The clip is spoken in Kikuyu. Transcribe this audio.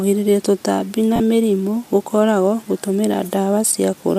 kũgirĩrĩria tũtambi na mĩrimũ gũkoragwo gũtũmĩra ndawa cia kũũraga